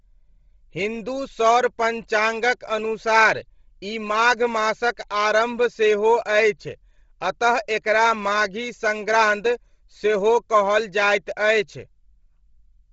हिन्दू सौर पञ्चाङ्गक अनुसार ई माघ मासक आरम्भ सेहो अछि, अतः एकरा 'माघी सङ्ग्रान्द' सेहो कहल जाइत अछि।